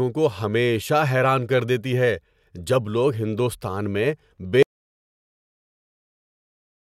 کو ہمیشہ حیران کر دیتی ہے جب لوگ ہندوستان میں بے